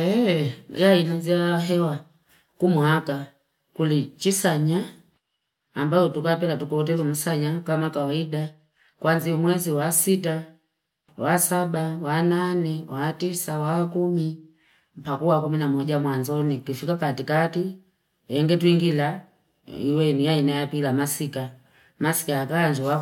Hei, ya inazahewa kumu haka kuli chisanya. Ambalo tukapela tukoote kumusanya kama kawahida. Kwanzi mwezi wa sita, wa saba, wa nani, wa tisa, wa kumi. Wakuwa kuminamuja maanzoni. Kifika katikati, enge tuingila, yuwe niya inayapila masika. Masika akanju,